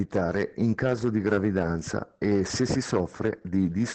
evitare in caso di gravidanza e se si soffre di